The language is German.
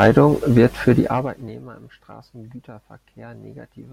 Entscheidung wird für die Arbeitnehmer im Straßengüterverkehr negative